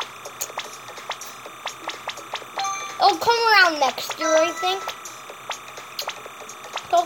It'll come around next year, I think. Till